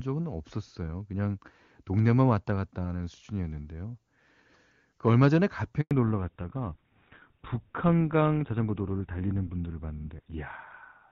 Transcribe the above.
적은 없었어요. 그냥 동네만 왔다 갔다 하는 수준이었는데요. 그 얼마 전에 가평에 놀러 갔다가 북한강 자전거 도로를 달리는 분들을 봤는데 이야